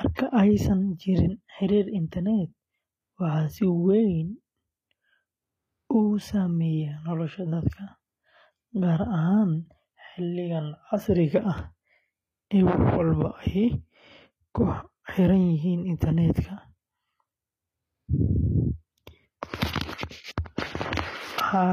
aysan jirin xiriir internetka, waxaa si weyn u saameeyma nolosha dadka, gaar ahaan xilligan casriga ah ee wax walba ay ku xiranyihiin internetka.